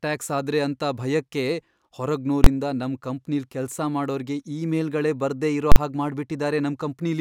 Attacks ಆದ್ರೆ ಅಂತ ಭಯಕ್ಕೆ ಹೊರಗ್ನೋರಿಂದ ನಮ್ ಕಂಪ್ನಿಲ್ ಕೆಲ್ಸ ಮಾಡೋರ್ಗೆ ಇಮೇಲ್ಗಳೇ ಬರ್ದೇ ಇರೋ ಹಾಗ್ ಮಾಡ್ಬಿಟಿದಾರೆ ನಮ್ ಕಂಪ್ನಿಲಿ.